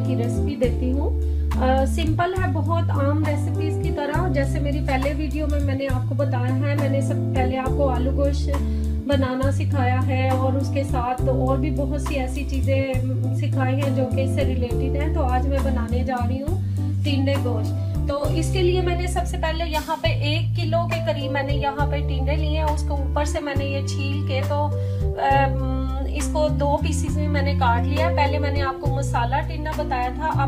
की रेसिपी देती हूँ सिंपल uh, है बहुत आम रेसिपीज की तरह जैसे मेरी पहले वीडियो में मैंने आपको बताया है मैंने सब पहले आपको आलू गोश्त बनाना सिखाया है और उसके साथ तो और भी बहुत सी ऐसी चीज़ें सिखाई हैं जो कि इससे रिलेटेड हैं तो आज मैं बनाने जा रही हूँ टिंडे गोश्त तो इसके लिए मैंने सबसे पहले यहाँ पे एक किलो के करीब मैंने यहाँ पे टीडे लिए हैं उसको ऊपर से मैंने ये छील के तो इसको दो पीसीस में मैंने काट लिया पहले मैंने आपको मसाला टीना बताया था अब